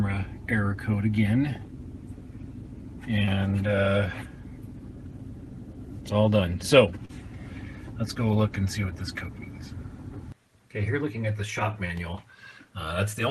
error code again. And uh, it's all done. So let's go look and see what this code means. Okay, here looking at the shop manual, uh, that's the